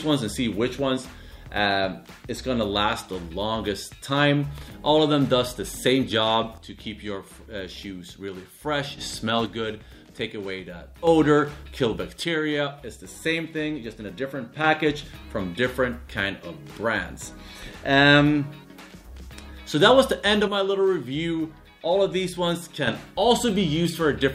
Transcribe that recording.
ones and see which ones uh, it's gonna last the longest time. All of them does the same job to keep your uh, shoes really fresh, smell good, take away that odor, kill bacteria. It's the same thing, just in a different package from different kind of brands. Um, so that was the end of my little review. All of these ones can also be used for a